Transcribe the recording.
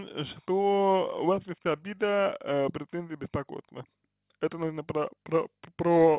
что вас есть обида, э, претензии, беспокойство. Это нужно про, про,